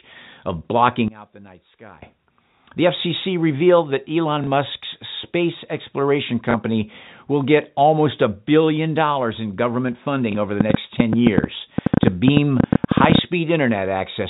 of blocking out the night sky. The FCC revealed that Elon Musk's space exploration company will get almost a billion dollars in government funding over the next 10 years to beam high speed internet access